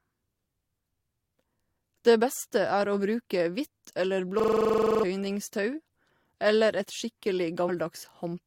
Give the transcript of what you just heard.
Det beste er å bruke hvitt eller fortøyningstau eller et skikkelig gammeldags